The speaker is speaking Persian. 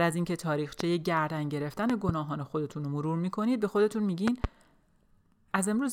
از اینکه تاریخچه گردن گرفتن گناهان خودتون رو مرور میکنید به خودتون میگین از امروز